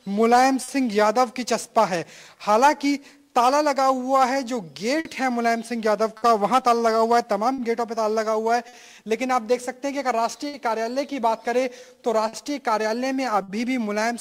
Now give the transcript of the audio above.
मुलायम सिंह यादव की चस्पा है हालांकि ताला लगा हुआ है जो गेट है मुलायम सिंह यादव का वहां ताला लगा हुआ है तमाम गेटों पर ताला लगा हुआ है लेकिन आप देख सकते हैं कि अगर राष्ट्रीय कार्यालय की बात करें तो राष्ट्रीय कार्यालय में अभी भी मुलायम